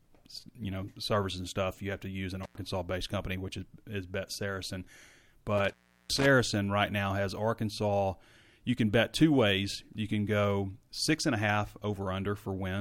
you know, services and stuff. You have to use an Arkansas-based company, which is is Bet Saracen. But Saracen right now has Arkansas. You can bet two ways. You can go six and a half over under for wins